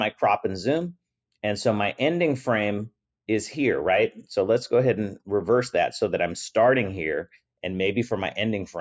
my crop and zoom. And so my ending frame is here, right? So let's go ahead and reverse that so that I'm starting here. And maybe for my ending